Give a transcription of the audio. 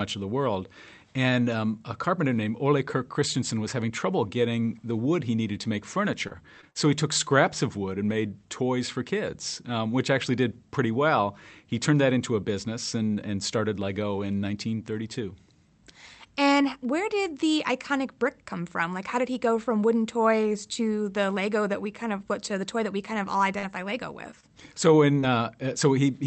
much of the world. And um, a carpenter named Ole Kirk Christensen was having trouble getting the wood he needed to make furniture. So he took scraps of wood and made toys for kids, um, which actually did pretty well. He turned that into a business and, and started Lego in 1932. And where did the iconic brick come from? Like, how did he go from wooden toys to the Lego that we kind of, to the toy that we kind of all identify Lego with? So, in, uh, so he, he